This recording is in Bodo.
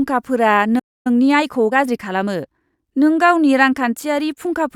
फुंखाफोरा नोंनि आयखौ गाज्रि खालामो? नों गावनि रांखान्थियारि फुंखाफोरनि